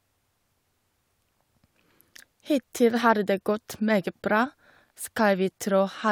Hittil har det gått meget bra, skal vi tro